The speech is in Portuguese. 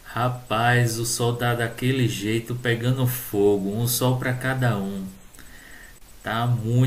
Rapaz, o sol tá daquele jeito pegando fogo, um sol pra cada um. Tá muito